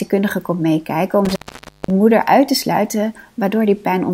lactatiekundige komt meekijken om moeder uit te sluiten waardoor die pijn